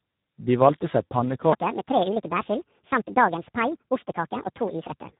De valgte seg pannekaker med tre ulike bærfyll, samt dagens pai (ostekake) og to isretter.